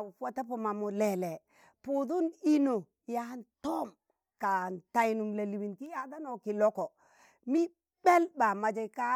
up waa ta po mamu le le, puudun ino yaan toom, kaan tatayinnum la'liin ki yadano kiloko, mi ɓẹl ɓa maji, kaa